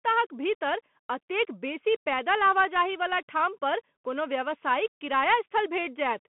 सप्ताहक भीतर एतेक बेसी पैदल आवाजाही वला ठाम पर कोनो व्यावसायिक किराया स्थल भेटि जायत,